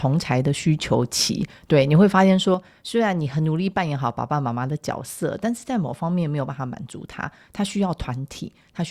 同才的需求期。对，你会发现说，虽然你很努力扮演好爸爸妈妈的角色，但是在某方面没有办法满足他。他需要团体，他需